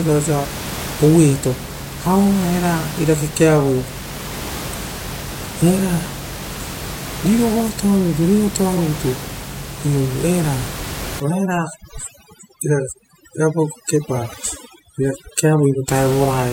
koueto aue era ira kekeavoi. Era riro goatoa rutu, iu era rirutoa rutu era ora era ira viapau kekepa ira kekeavo votaevuo